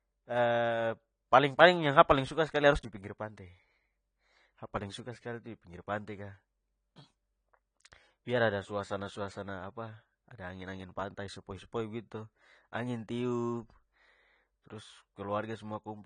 paling paling yang paling suka skali harus di pinggir pante. Sa paling suka skali di pinggir pante ka, biar ada suasana-suasana apa, ada angin-angin pantai sepoi-sepoi begitu to. Angin tiup trus keluarga semua kumpul